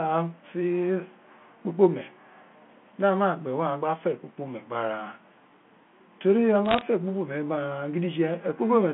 fe ekpi kponi da ghan maa gba ewo aghan gba fa ekpikpomen gbe ara aghan teri aghan ma fa ekpikpo nun we gbe ara aghan gidife ekpikpo